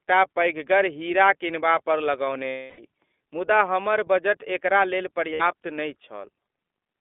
एकटा पैघगर हीरा किनबा पर लगौने मुदा हमर बजट एकरा लेल पर्याप्त नहि छल।